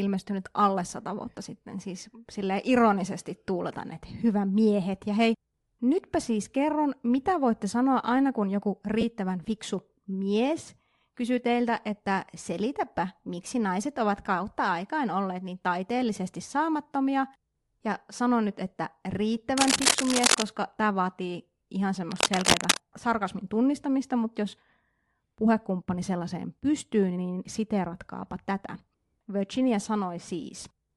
ilmestynyt alle sata vuotta sitten. Siis silleen ironisesti tuuletan, että hyvä miehet. Ja hei, nytpä siis kerron, mitä voitte sanoa aina, kun joku riittävän fiksu mies – kysyy teiltä, että selitäpä, miksi naiset ovat kautta aikaan olleet niin taiteellisesti saamattomia. Ja sanon nyt, että riittävän fiksu mies, koska tämä vaatii ihan semmoista selkeää sarkasmin tunnistamista, mutta jos puhekumppani sellaiseen pystyy, niin siteeratkaapa tätä. Virginia sanoi siis,